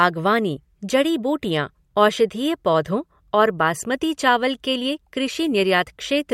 बागवानी, जड़ी बूटियाँ, औषधीय पौधों और बासमती चावल के लिए कृषि निर्यात क्षेत्र